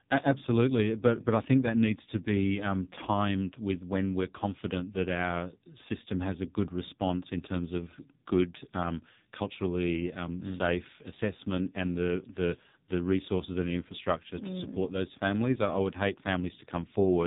Absolutely, but but I think that needs to be um, timed with when we're confident that our system has a good response in terms of good um, culturally um, mm. safe assessment and the, the the resources and the infrastructure to mm. support those families. I, I, would hate families to come forward